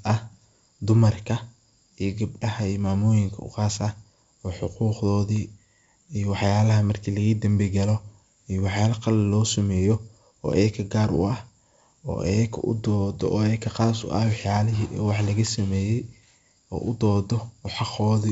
ah dumarka iyo gabdaha iyo mamoyinka u qaas ah oo xuquqdodi iyo wax yalaha marki dambi lagagalo iyo wax yalo qalaad laga semeye oo iyakaa gaar u ah oo iyaka u dodoo oo iyakaa qaas u ah wax yalihi wax laga sumeye oo udodoo oo xaqodi